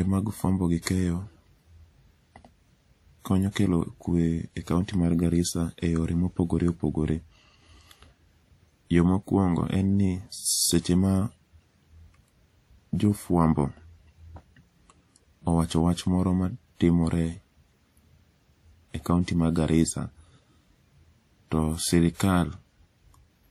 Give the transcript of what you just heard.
mag fwambo gi keyo konyo kelo kwe e kaonti ma Garissa e yore mopogore opogore. Yo mokwongo en ni seche ma jofwambo owacho wach moro ma timore e kaonti ma Garissa. To sirikal